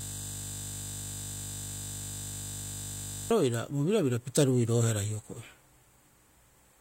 roira bo birabira pita ruiroehara hioko'i.